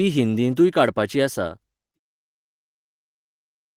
ती हिंदींतूय काडपाची आसा, ती कोंकणींत, ती मराठींत,